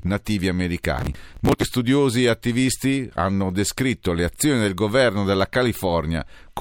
nativi americani. Molti studiosi e attivisti hanno descritto le azioni del governo della California